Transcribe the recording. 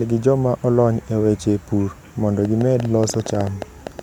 gi joma olony e weche pur mondo gimed loso cham.